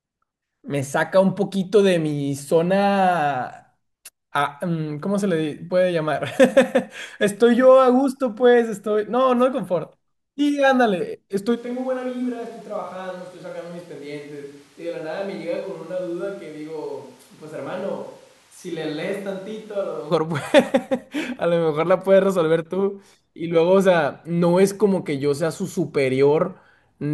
me saca un poquito de mi zona Ah, mm, ¿cómo se le di- puede llamar? Estoy yo a gusto, pues, estoy. No, no de confort. Sí, ándale, estoy, tengo buena vibra, estoy trabajando, estoy sacando mis pendientes, y de la nada me llega con una duda que digo, pues hermano, si le lees tantito, a lo mejor pue- a lo mejor la puedes resolver tú. Y luego, o sea, no es como que yo sea su superior,